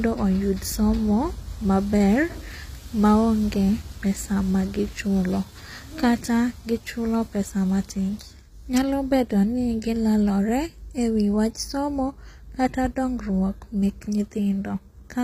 oyud somo maber maonge pesa magichulo, kata gichulo pesa matin. Nyalo bedoni gilelore ei wach somo kata dongruok mek nyithindo